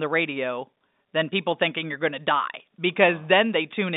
the radio than people thinking you're going to die because oh. then they tune